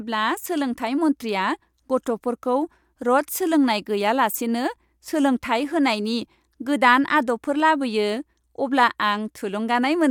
जेब्ला सोलोंथाय मन्थ्रिया गथ'फोरखौ र'ट सोलोंनाय गैयालासेनो सोलोंथाय होनायनि गोदान आदबफोर लाबोयो, अब्ला आं थुलुंगानाय